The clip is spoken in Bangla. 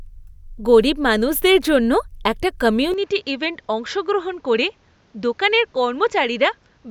গরীব মানুষদের জন্য একটা কমিউনিটি ইভেন্টে অংশগ্রহণ করে দোকানের কর্মচারীরা